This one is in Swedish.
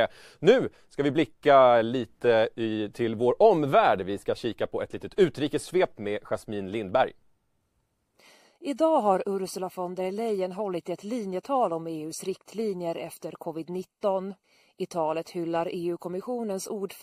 Nu ska vi blicka lite i, till vår omvärld. Vi ska kika på ett litet utrikessvep med Jasmine Lindberg. Idag har Ursula von der Leyen hållit ett linjetal om EUs riktlinjer efter covid-19. I talet hyllar EU-kommissionens